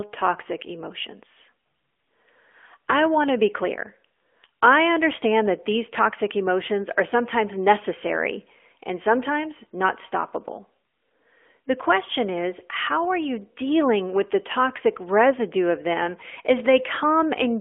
toxic emotions. I want to be clear I understand that these toxic emotions are sometimes necessary and sometimes not stoppable. The question is, how are you dealing with the toxic residue of them as they come and